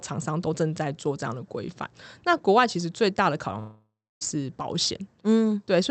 厂商都正在做这样的规范。那国外其实最大的考量是保险，嗯，对，所